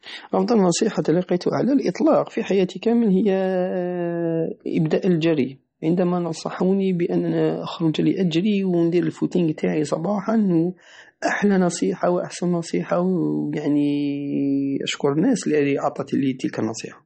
افضل نصيحة تلقيتها على الاطلاق في حياتي كامل هي ابداء الجري عندما نصحوني بان اخرج لاجري وندير الفوتنق تاعي صباحا احلى نصيحة واحسن نصيحة ويعني نشكر الناس الي اعطتمي تلك النصيحة